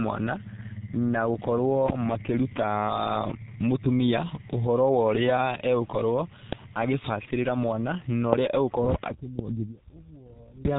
mwana na gũkorwo makĩruta mũtumia ũhoro wa ũrĩa egũkorwo akĩbacĩrĩra mwana na ũrĩa egukorwo akimwongithia. Ũguo rĩrĩa